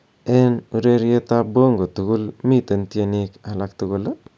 en ureryet ab bango tugul miten tienik alaktugul ii